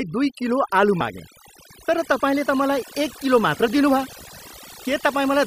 दुई किलो आलु मागेँ तर तपाईँले त मलाई एक किलो मात्र दिनुभयो! के तपाईँ मलाई